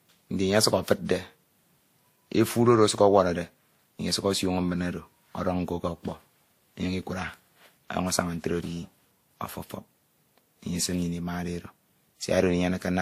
nte enye ọsuk efidde, efud oro ọsuk ọwọrọde enye ọsuk osioño mmoñ oro ọdọñ k'ọkpo inyañ ikura onyuñ asaña ntro edi ọfọfọp enyesin nnyin imade edo siak edo inyeneke